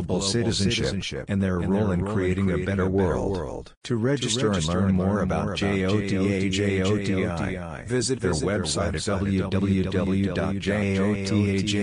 of global citizenship, and their role in creating a better world. To register and learn more about JOTA JOTI, visit their website at www.jotajoti.info.